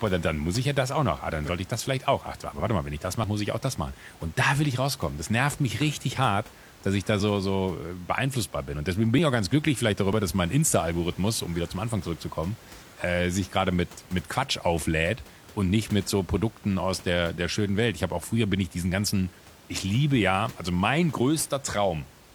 dann, dann muss ich ja das auch noch. Ah, dann sollte ich das vielleicht auch. Ach, aber warte mal, wenn ich das mache, muss ich auch das machen. Und da will ich rauskommen. Das nervt mich richtig hart, dass ich da so so äh, beeinflussbar bin. Und deswegen bin ich auch ganz glücklich vielleicht darüber, dass mein Insta-Algorithmus, um wieder zum Anfang zurückzukommen, äh, sich gerade mit mit Quatsch auflädt und nicht mit so Produkten aus der der schönen Welt. Ich habe auch früher bin ich diesen ganzen, ich liebe ja, also mein größter Traum,